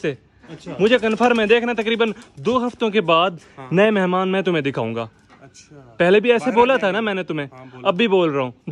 से अच्छा। मुझे कन्फर्म है देखना तकरीबन दो हफ्तों के बाद हाँ। नए मेहमान मैं तुम्हें दिखाऊंगा अच्छा पहले भी ऐसे बोला था ना मैंने तुम्हें हाँ, अब भी बोल रहा हूँ